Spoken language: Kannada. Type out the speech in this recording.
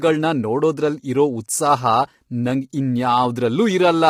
ನೋಡೋದ್ರಲ್ ಇರೋ ಉತ್ಸಾಹ ನಂಗ್ ಇನ್ಯಾವ್ದ್ರಲ್ಲೂ ಇರಲ್ಲ.